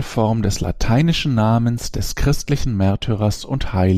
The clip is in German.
Form des lateinischen Namens des christlichen Märtyrers und